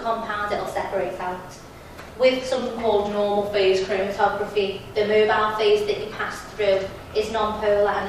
compound, it'll separate out. With something called normal phase chromatography, the mobile phase that you pass through is non-polar and